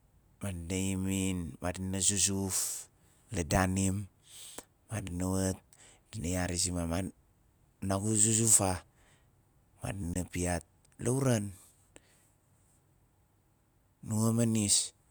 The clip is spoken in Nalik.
Madina emin madina zuzuf la danim madina wat dina yari zimam nagu zuzuf fa? Madina piat lauran nu mas nis?